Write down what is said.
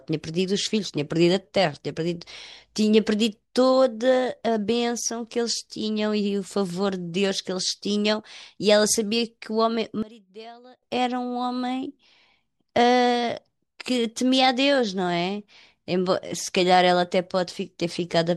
tinha perdido os filhos, tinha perdido a terra, tinha perdido, tinha perdido toda a bênção que eles tinham e o favor de Deus que eles tinham, e ela sabia que o homem, o marido dela era um homem ah, que temia a Deus, não é? Embo- se calhar ela até pode fi- ter ficado a